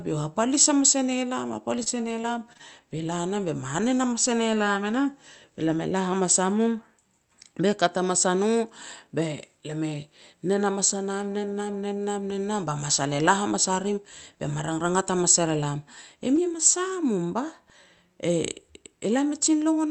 be iau e hapalis hamas e ne lam, hapalis e ne lam, be la nam be me hanen hamas e ne lam e nah, be lam e la hamas a mum, be kat hamas a no be lam e nen hamas a nam nen nam nen nam nen nam ba masal e la hamas a rim be me ranrangat hamas er e lam, "E mi yam me sa mum bah, elam e jin longon